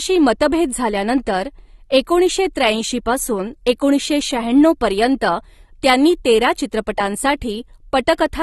मतभेद झाल्यानंतर, एकोणीसशे त्र्याऐंशी पासून एकोणीसशे शहाण्णऊ पर्यंत त्यांनी तेरा चित्रपटांसाठी पटकथा